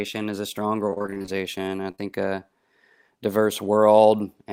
is a stronger organization. I think a diverse world